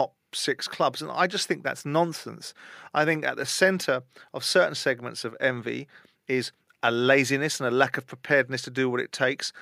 top six clubs, and I just think that's nonsense. I think at the centre of certain segments of envy is a laziness and a lack of preparedness to do what it takes,